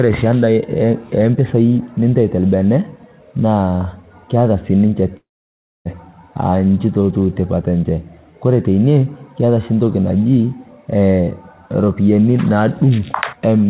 kore sii anda empisai nintai telbenee naa keata sii ninshe aa nchii taa etuu tipat enshe Kore teinie keata shi ntoki najii e ropiyani naadung'